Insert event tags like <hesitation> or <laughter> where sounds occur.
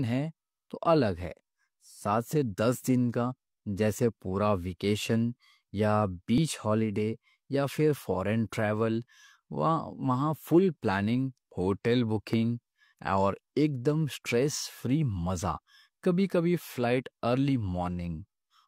ہے تو الگ ہے، سات سے دس دن کا، جیسے پورا ویکیشن یا بیچ ہالیڈے یا پھر فورین ٹریول <hesitation> وہاں مہاں فل پلاننگ، ہوٹل بُکنگ اور ایک دم سٹریس فری مزہ۔ کبھی کبھی فلائٹ ارلی مارننگ